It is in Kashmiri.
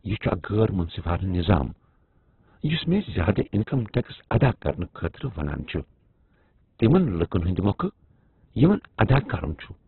یہ چھ اکھ غیر منصفانہٕ نظام یس مےٚ زیادٕ انکم ٹیکس ادا کرنہٕ خٲطرٕ ونان چھ تمن لوکن ہندِ مۄکھٕ یمن ادا کرُن چھ،